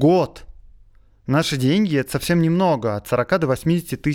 год. Наши деньги — это совсем немного, от 40 до 80 тысяч